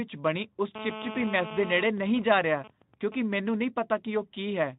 ਵਿੱਚ ਬਣੀ ਉਸ ਚਿਪਚਿਪੀ ਮੈੱਸ ਦੇ ਨੇੜ੍ਹੇ ਨਹੀਂ ਜਾ ਰਿਹਾ ਕਿਉਂਕਿ ਮੈਨੂੰ ਨਹੀਂ ਪਤਾ ਕਿ ਇਹ ਕੀ ਹੈ।